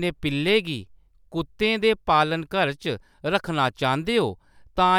पिल्ले गी कुत्तें दे पालनघर च रक्खना चांह्‌‌‌दे ओ तां